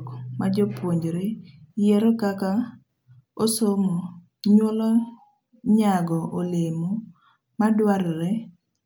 ma japuonjre yiero kaka osomo nyualo nyago olemo madwarre